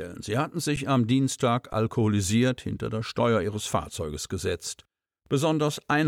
Sie hatten sich am Dienstag alkoholisiert hinter das Steuer ihres Fahrzeuges gesetzt. Besonders einer